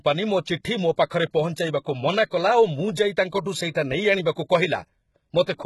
company ମୋ ଚିଠି ମୋ ପାଖରେ ପହଞ୍ଚାଇବାକୁ ମନାକଲା ଓ ମୁଁ ଯାଇ ତାଙ୍କଠୁ ସେଇଟା ନେଇଆଣିବାକୁ କହିଲା, ମୋତେ